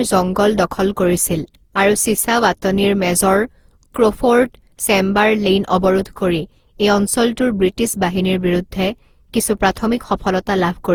জঙ্গল দখল কৰিছিল আৰু চিছাৱাটনীৰ মেজৰ ক্ৰ'ফৰ্ড চেম্বাৰলেইন অৱৰোধ কৰি এই অঞ্চলটোৰ ব্ৰিটিছ বাহিনীৰ বিৰুদ্ধে কিছু প্ৰাথমিক সফলতা লাভ